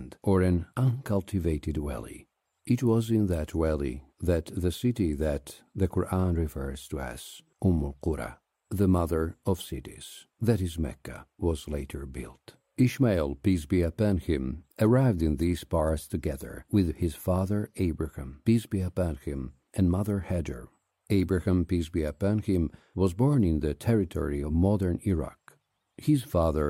or an uncultivated valley. It was in that valley that the city that the Quran refers to as Umm al-Qura, the mother of cities, that is Mecca, was later built. Ishmael, peace be upon him, arrived in these parts together with his father Abraham, peace be upon him, and mother Hajar. Abraham, peace be upon him, was born in the territory of modern Iraq. His father